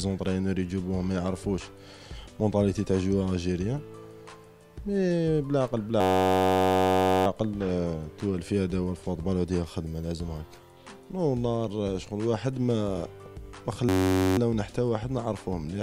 زونترينور يجيبوهم ما يعرفوش مونطاليتي تاع جوار الجيريان مي بالعقل بالعقل آه، توالف هذا هو الفوتبال وهذه الخدمه لازم هاك نو نار آه، شغل واحد ما ما خلاونا حتى واحد نعرفوه مليح